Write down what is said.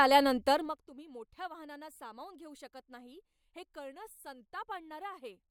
आल्यांनतर मग तुम्ही मोठ्या वाहनांना सामावून घेऊ शकत नाही हे कळणं संताप आणणारं आहे.